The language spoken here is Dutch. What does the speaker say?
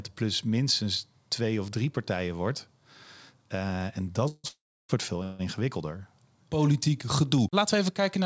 plus minstens twee of drie partijen wordt. Eh, en dat wordt veel ingewikkelder. Politiek gedoe. Laten we even kijken naar